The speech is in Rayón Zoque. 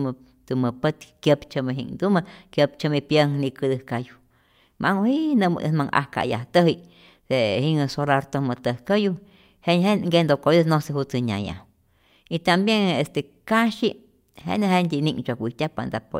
tumä tumä pät kyäptzyämiji'nhtumä kyäptzyämi pyaknikätäjkayu, manhu jiii nämut ät ma'nh ajka'yajtäji, p jinhä solartojmä täjkäyu, je jenä nkentokoyutä no se jutzä nyayaju y tambien este kasyi jetej jentyi ni'ktzyok wijtyajpa nta